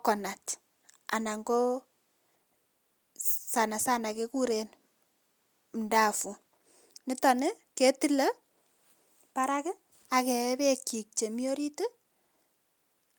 Coconut anan koo[cs[ sanasana kekuren mdafu nito ni ketile parak akee bekyi chemi orit